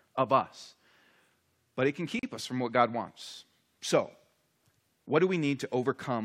of us. But it can keep us from what God wants. So, what do we need to overcome